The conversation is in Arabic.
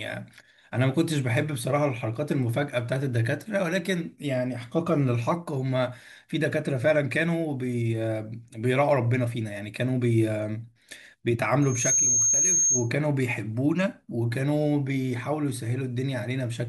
آه، انا ما كنتش بحب بصراحة الحركات المفاجئة بتاعت الدكاترة ولكن يعني احقاقا للحق هما في دكاترة فعلا كانوا بي بيراعوا ربنا فينا يعني كانوا بي... بيتعاملوا بشكل مختلف وكانوا بيحبونا وكانوا بيحاولوا يسهلوا الدنيا علينا بشكل